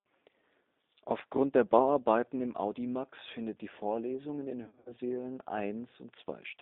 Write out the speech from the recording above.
Aufgrund der Bauarbeiten im Audimax findet die Vorlesung in den Hörsälen eins und zwei